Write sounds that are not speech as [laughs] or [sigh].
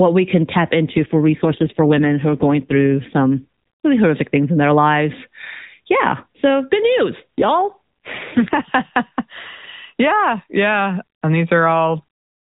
what we can tap into for resources for women who are going through some really horrific things in their lives. Yeah. So good news, y'all. [laughs] yeah. Yeah. And these are all